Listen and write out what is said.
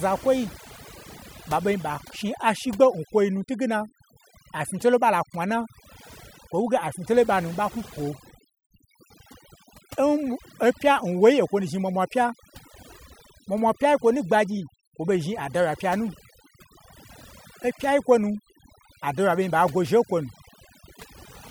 zakwoi, ɓa ɓei ɓa shni ashigbe n kwoi nu n twu ge na a fnyi tolo ɓa la knwa na, kwo wu ge afnyitolo n ɓanu ɓa kwo kwo. N mwa n opya n woyi, okwo nu zthni mwamwa pya, mwamwa pyai kwonun gbagy kwo ɓo zhni a dawyiya pya nu, n pya kwo nu, adawoyi ya ɓe, ɓa gwo zhe n kwo nu, n